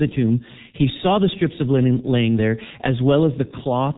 the tomb. He saw the strips of linen laying there, as well as the cloth